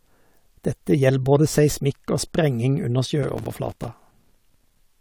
Dette gjeld både seismikk og sprenging under sjøoverflata.